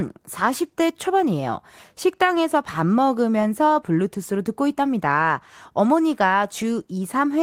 40대 초반이에요. 식당에서 밥 먹으면서 블루투스로 듣고 있답니다. 어머니가 주 2, 3회